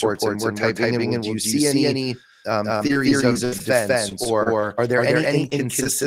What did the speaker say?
reports and we're typing in, well, do you see any um, theories of defense, or are there any inconsistencies